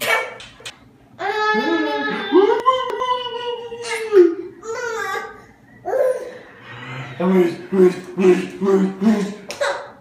mean,